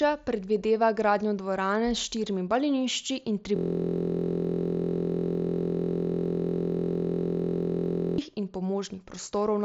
predvideva gradnjo dvorane s štirimi balinišči in in pomožnih prostorov